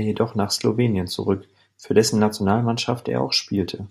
jedoch nach Slowenien zurück, für dessen Nationalmannschaft er auch spielte.